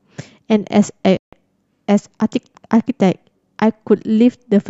and as an as architect I could lift the